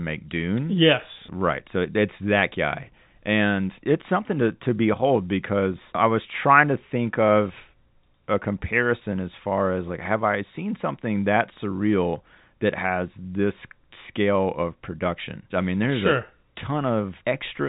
make Dune. Yes. Right. So it's that guy. And it's something to, to behold because I was trying to think of a comparison as far as like have I seen something that surreal that has this scale of production? I mean, there's sure. a ton of extras